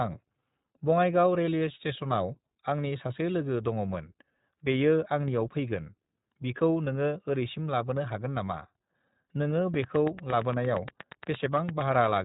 Bongaigaon railway स्टेसनआव आंनि सासे लोगो दङमोन बेयो आंनियाव फैगोन बिखौ नोङो ओरैसिम लाबोनो हागोन नामा? नोङो बेखौ लाबोनायाव बेसेबां बाह्रा